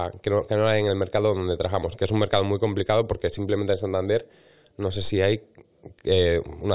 que no, que no hay en el mercado donde trabajamos, que es un mercado muy complicado porque simplemente en Santander no sé si hay eh, eh, una,